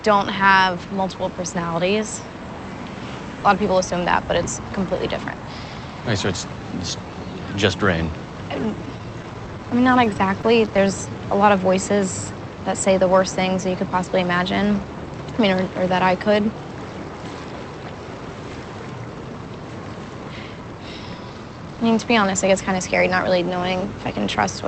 don't have multiple personalities. A lot of people assume that, but it's completely different. All right, so it's, it's just Rain. I mean, not exactly. There's a lot of voices that say the worst things that you could possibly imagine. I mean, or, or that I could. I mean, to be honest, it gets kind of scary not really knowing if I can trust